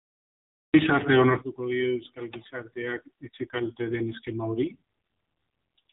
Noiz arte onartuko dio euskal gizarteak etxekalte den eskema hori?